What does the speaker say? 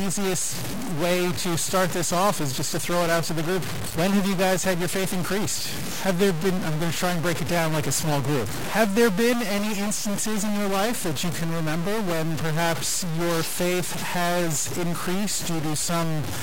easiest way to start this off is just to throw it out to the group. When have you guys had your faith increased? have there been, I'm going to try and break it down like a small group. Have there been any instances in your life that you can remember when perhaps your faith has increased due to some